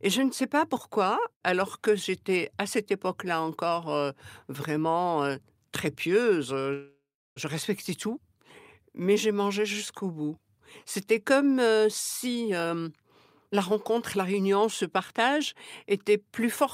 Et je ne sais pas pourquoi, alors que j'étais à cette époque-là encore euh, vraiment euh, très pieuse, euh, je respectais tout, mais j'ai mangé jusqu'au bout. C'était comme si la rencontre, la réunion, ce partage était plus fort